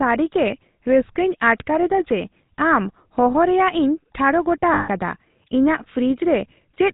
ᱥᱟᱹᱨᱤᱜᱮ ᱨᱟᱹᱥᱠᱟᱹᱧ ᱟᱴᱠᱟᱨ ᱮᱫᱟ ᱡᱮ ᱟᱢ ᱦᱚᱦᱚ ᱨᱮᱭᱟᱜ ᱤᱧ ᱴᱷᱟᱲᱚ ᱜᱚᱴᱟ ᱟᱠᱟᱫᱟᱼ ᱤᱧᱟᱹᱜ ᱯᱷᱨᱤᱡ ᱨᱮ ᱪᱮᱫ